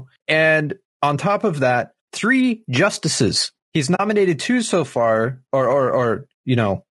and on top of that, three justices. He's nominated two so far, or or, or you know,